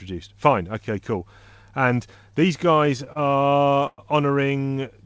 introduced. Fine. Okay, cool. And these guys are honouring